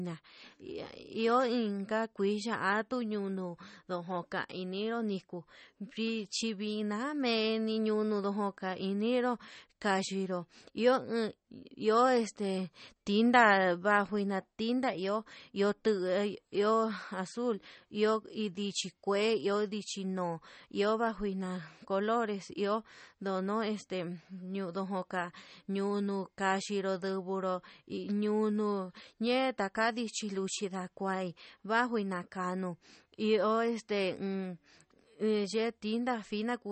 iho inka kuu katuu ñunu ndojoka iñinro niko vichi vina niñonro njuna iin vinró kaxhinro iho umm iho este, tinda vanju na'a tinda iho, iho tuu iho azul, iho hi ndichi kue iho hi ndichi no'o iho vagina'a colores iho esteñonod joka ñiuu uka'a, xhindo nduburu hi ñunu ñee taka ndichi luchi ndakua bajuu nakanuu hí iho este umm he yee tinta fina